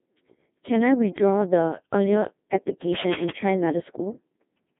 can I withdraw the earlier application and try another school